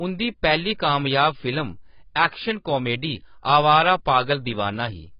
उंʼदी पैह्‌ली कामयाब film action comedy Awara Paagal Deewana ही।